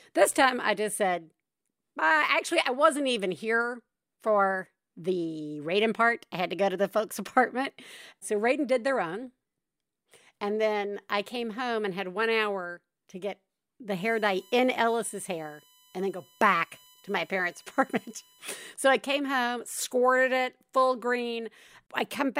this time i just said uh, actually i wasn't even here for the raiden part i had to go to the folks apartment so raiden did their own and then i came home and had one hour to get the hair dye in ellis's hair and then go back to my parents' apartment. so I came home, squirted it full green. I come